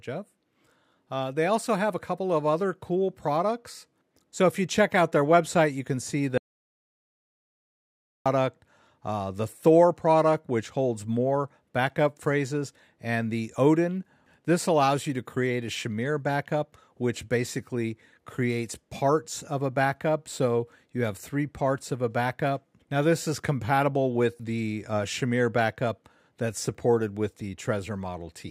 of. Uh, they also have a couple of other cool products. So if you check out their website, you can see that product, uh, the Thor product, which holds more backup phrases, and the Odin. This allows you to create a Shamir backup, which basically creates parts of a backup. So you have three parts of a backup. Now, this is compatible with the uh, Shamir backup that's supported with the Trezor Model T.